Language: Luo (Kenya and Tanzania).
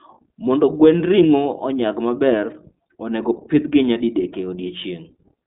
Mondo gwend ring'o onyag maber, onego opidhgi nyadidek e odiechieng'.